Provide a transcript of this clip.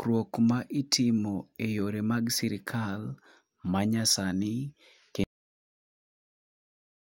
ma itimo e yore mag sirikal ma nya sani kendo Oparo